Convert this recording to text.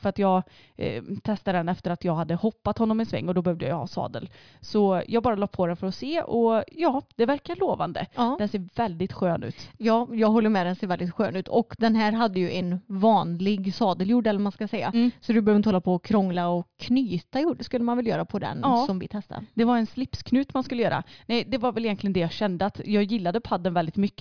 för att jag eh, testade den efter att jag hade hoppat honom en sväng och då behövde jag ha sadel. Så jag bara la på den för att se och ja, det verkar lovande. Ja. Den ser väldigt skön ut. Ja, jag håller med. Den ser väldigt skön ut. Och den här hade ju en vanlig sadelgjord eller man ska säga. Mm. Så du behöver inte hålla på och krångla och knyta gjord. skulle man väl göra på den ja. som vi testa. Det var en slipsknut man skulle göra. Nej, det var väl egentligen det jag kände. Att jag gillade padden väldigt mycket